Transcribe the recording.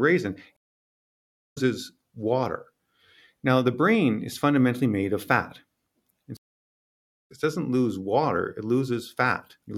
raisin. loses water. Now, the brain is fundamentally made of fat. And it doesn't lose water, it loses fat, it